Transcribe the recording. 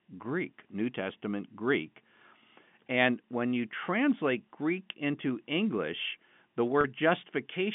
Greek, New Testament Greek. And when you translate Greek into English, the word justification